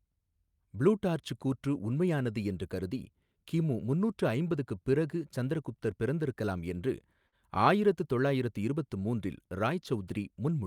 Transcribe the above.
Plutarch கூற்று உண்மையானது என்று கருதி, கிமு முந்நூற்று ஐம்பதுக்கு பிறகு சந்திரகுப்தர் பிறந்திருக்கலாம் என்று ஆயிரத்து தொள்ளாயிரத்து இருபத்து மூன்றில் ராய்சௌதுரி